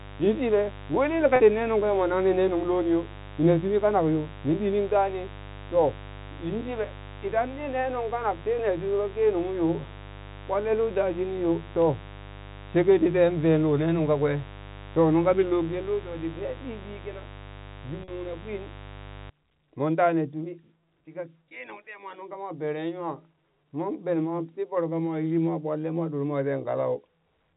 Yinshibe? wele yel ka tin ne nungkwe mon ni ne nuŋ loni yo nine tumi kanak yo nin ɗi nin gani to yinshiɓe idan nine nuŋ kanak shene tumi ka kenung yo ɓwalle loda shinin yo to shekeni ten vee lo ne nung kakwe to nunka minlo ge lo shoti ne bibi kina jumnungna kwin monta ne tumi tika kenung ɗe mwa nungka mo bere nwa mon bene mwo ti voro ka mwa yili mwa ɓwele mwa ɗormwa ten kalau